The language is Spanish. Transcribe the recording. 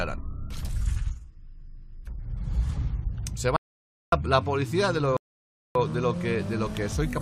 pillaran. Se van la, policía de lo, de, lo que, de lo que soy